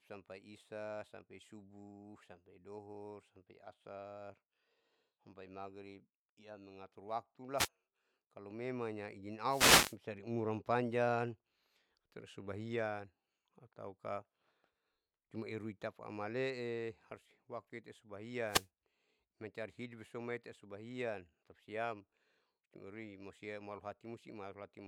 sampai isya, sampai subuh, sampai dohor, sampai ashar, sampe maghrib iamangarti waktulah. kalo memangnya izin allah bisai umur panjang terus subahian atauka cuma erui tapa amale'e harus waktu itu subahian, mancari hidup somaita subahian tapasiam ruimusiam malu hati musi malu hati